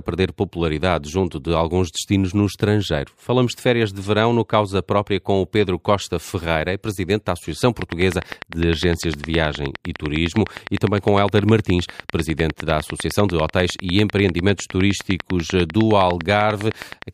perder popularidade junto de alguns destinos no estrangeiro. Falamos de férias de verão no Causa Própria com o Pedro Costa Ferreira, presidente da Associação Portuguesa de Agências de Viagem e Turismo, e também com Helder Martins, presidente da Associação de Hotéis e Empreendimentos Turísticos do Algarve, aqui